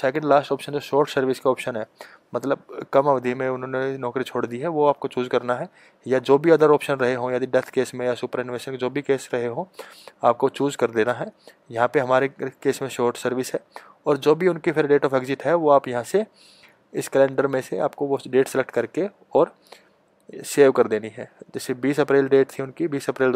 second last option जो short service का option है मतलब कम अवधि में उन्होंने नौकरी छोड़ दी है वो आपको चूज़ करना है या जो भी अदर ऑप्शन रहे हों यदि डेथ केस में या सुपर इन्वेस्टमेंट जो भी केस रहे हों आपको चूज़ कर देना है यहाँ पे हमारे केस में शॉर्ट सर्विस है और जो भी उनकी फिर डेट ऑफ एग्जिट है वो आप यहाँ से इस कैलेंडर में से आपको वो डेट सेलेक्ट करके और सेव कर देनी है जैसे बीस अप्रैल डेट थी उनकी बीस अप्रैल